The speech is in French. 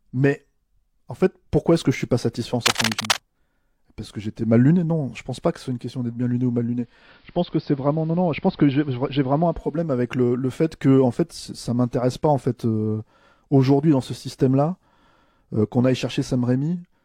Mais en fait, pourquoi est-ce que je suis pas satisfait en sortant du film parce que j'étais mal luné Non, je pense pas que ce soit une question d'être bien luné ou mal luné. Je pense que c'est vraiment non non. Je pense que j'ai vraiment un problème avec le, fait que en fait ça m'intéresse pas en fait euh, aujourd'hui dans ce système là euh, qu'on aille chercher Sam Remy